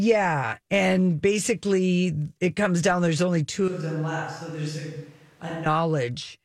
Yeah. And basically, it comes down, there's only two of them left. So there's a, a knowledge